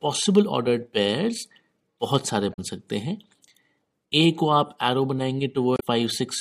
possible ordered pairs बहुत सारे बन सकते हैं ए को आप एरो बनाएंगे टुवर्ड्स फाइव सिक्स